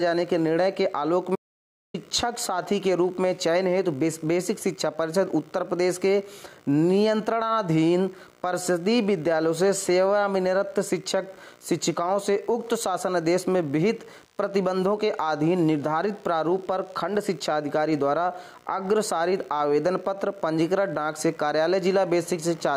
जाने के निर्णय के आलोक में शिक्षक साथी के रूप में चयन हेतु तो बेसिक शिक्षा परिषद उत्तर प्रदेश के नियंत्रणाधीन परिषदी विद्यालयों से सेवानिरत शिक्षक शिक्षिकाओं से उक्त शासन आदेश में विहित प्रतिबंधों के अधीन निर्धारित प्रारूप पर खंड शिक्षा अधिकारी द्वारा अग्रसारित आवेदन पत्र पंजीकरण डाक से कार्यालय जिला बेसिक शिक्षा